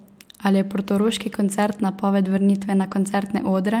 Ali je portoroški koncert napoved vrnitve na koncertne odre?